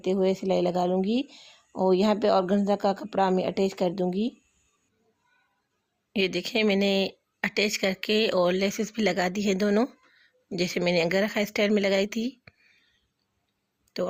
हुए सिलाई लगा लूँगी और यहाँ पे और गंजा का कपड़ा मैं अटैच कर दूँगी ये देखें मैंने अटैच करके और लेसेस भी लगा दी है दोनों जैसे मैंने अगर स्टाइल में लगाई थी तो